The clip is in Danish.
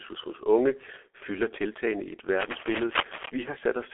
hos unge fylder tiltagende i et verdensbillede, vi har sat os selv